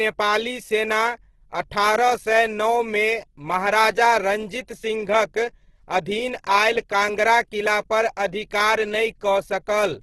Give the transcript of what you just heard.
नेपाली सेना अठारह सय नओमे महाराजा रञ्जीत सिंहक अधीन आयल काङ्गड़ा किलापर अधिकार नहि कऽ सकल।